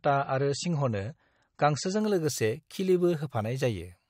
माता आरो सिंहनो गांसोजों लोगोसे खिलिबो होफानाय जायो।